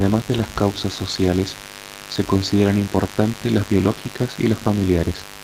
Además de las causas sociales, se consideran importantes las biológicas y las familiares.